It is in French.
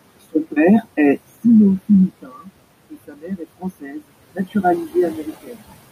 Son père est Sino-Philippin et sa mère est française naturalisée américaine.